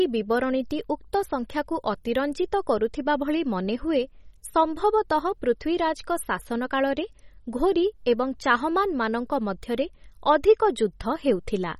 ବିବରଣୀଟି ଉକ୍ତ ସଂଖ୍ୟାକୁ ଅତିରଞ୍ଜିତ କରୁଥିବା ଭଳି ମନେହୁଏ, ସମ୍ଭବତଃ ପୃଥ୍ୱୀରାଜଙ୍କ ଶାସନକାଳରେ 'ଘୋରୀ' ଏବଂ 'ଚାହମାନ'ମାନଙ୍କ ମଧ୍ୟରେ ଅଧିକ ଯୁଦ୍ଧ ହେଉଥିଲା